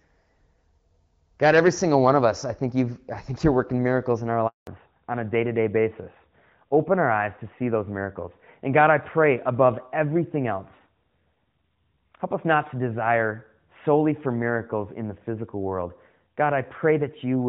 God, every single one of us, I think, you've, I think you're working miracles in our lives on a day to day basis. Open our eyes to see those miracles. And God, I pray above everything else, help us not to desire solely for miracles in the physical world. God, I pray that you